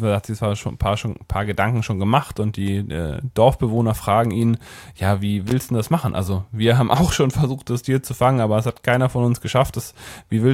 Er hat sich zwar schon ein paar, schon, paar Gedanken schon gemacht und die äh, Dorfbewohner fragen ihn, ja, wie willst du das machen? Also wir haben auch schon versucht, das Tier zu fangen, aber es hat keiner von uns geschafft. Das, wie